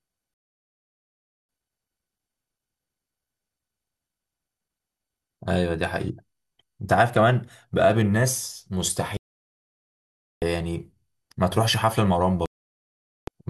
ايوه دي حقيقة انت عارف كمان بقابل ناس مستحيل يعني ما تروحش حفلة لمروان بابلو